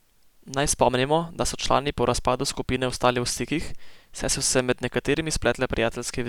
Naj spomnimo, da so člani po razpadu skupine ostali v stikih, saj so se med nekaterimi spletle prijateljske